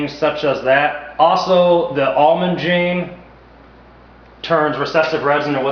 such as that. Also, the almond gene turns recessive reds into what